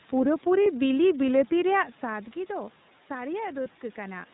ᱯᱩᱨᱟᱹᱯᱩᱨᱤ ᱵᱤᱞᱤ ᱵᱤᱞᱟᱹᱛᱤ ᱨᱮᱭᱟᱜ ᱥᱟᱫᱜᱤ ᱫᱚ ᱥᱟᱹᱨᱤᱭᱟᱜ ᱨᱟᱹᱥᱠᱟᱹ ᱠᱟᱱᱟ ᱾